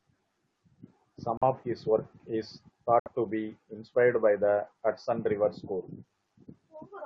Some of his work is thought to be inspired by the Hudson River School.